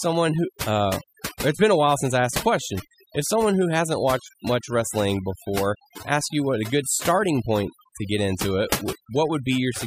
someone who, uh, it's been a while since I asked a question. If someone who hasn't watched much wrestling before asks you what a good starting point to get into it, what would be your